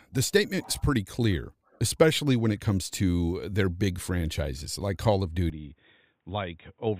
the statement is pretty clear, especially when it comes to their big franchises like Call of Duty, like